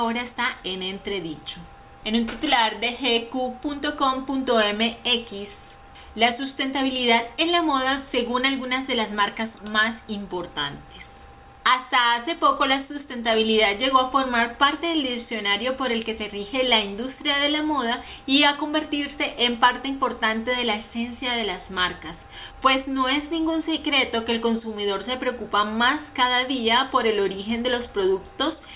ahora está en entredicho. En un titular de gq.com.mx, la sustentabilidad en la moda según algunas de las marcas más importantes. Hasta hace poco la sustentabilidad llegó a formar parte del diccionario por el que se rige la industria de la moda y a convertirse en parte importante de la esencia de las marcas, pues no es ningún secreto que el consumidor se preocupa más cada día por el origen de los productos